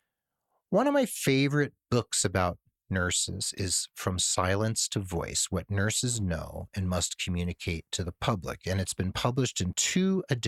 One of my favorite books about nurses is from silence to voice what nurses know and must communicate to the public. And it's been published in two